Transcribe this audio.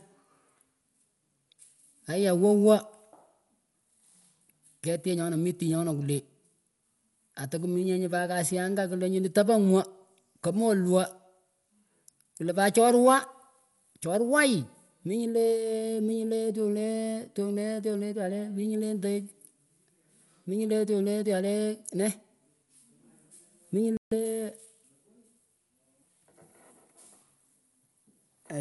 itayan wowah ket yeh nyonah miti nyonah kwule atehkiminyeh pat kasih angah klah nyuh tepengwah kamolwah klah pat chorwah chorway mih nyilereh bmih nyileeh tyonleekeeh tyonleeh tyoneleh tyolaeh mih nyilendah mih nyileh tyonah tyolaeh nee mih nyileeh